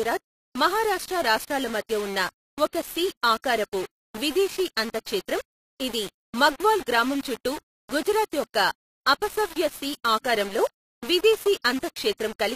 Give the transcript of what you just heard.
గుజరాత్, మహారాష్ట్ర రాష్ట్రాల మధ్య ఉన్న ఒక సి ఆకారపు విదేశీ అంతఃక్షేత్రం, ఇది మగ్వాల్ గ్రామం చుట్టూ గుజరాత్ యొక్క అపసవ్య సి ఆకారంలో విదేశీ అంతఃక్షేత్రం కలిగి